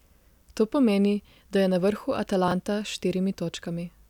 To pomeni, da je na vrhu Atalanta s štirimi točkami.